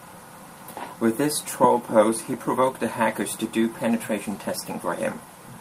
With his troll post he provoked the hackers to do penetration testing for him.